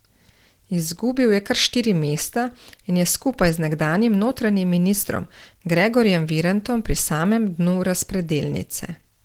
Izgubil je kar štiri mesta in je skupaj z nekdanjim notranjim ministrom Gregorjem Virantom pri samem dnu razpredelnice.